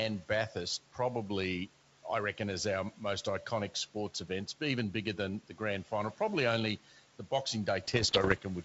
and Bathurst probably, I reckon, as our most iconic sports events, even bigger than the grand final. Probably only the Boxing Day Test, I reckon, would